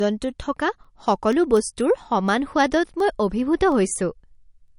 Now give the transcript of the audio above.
ব্যঞ্জনটোত থকা সকলো বস্তুৰ সমান সোৱাদত মই অভিভূত হৈছোঁ।